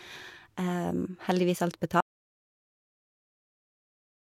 Heldigvis alt betalt,